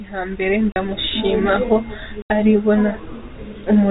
hambere, ndamushima aho aria bona umurage